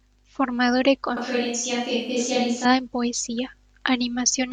Formadora y conferenciante especializada en poesía, animación